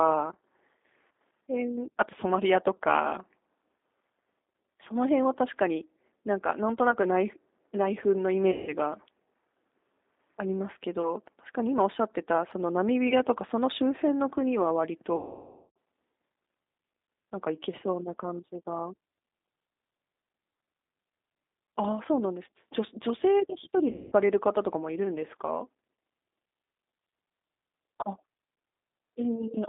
か、えーあとソマリアとか、その辺は確かになんか、なんとなく内、内紛のイメがありますけど、確かに今おっしゃってた、そのナミビアとか、その周辺の国は割と、なんか行けそうな感じが。ああ、そうなんです。女、女性で一人かれる方とかもいるんですかあ、ええ